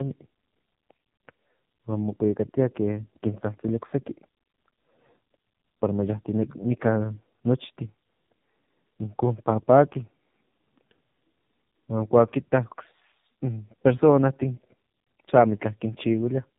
huan mo kuikatia ke kin tsatsilia ocseki para ma yatinemikan nochtin incon paki huan kuak kita in personatin amitla kin chihuilia